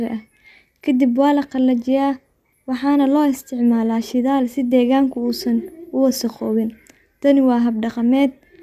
aah. kadiib walaa qalajiiya waxana loo isticmaala shidaal sii degaanka uusan uu wasaqowiin. taani waa haab dhaqaamed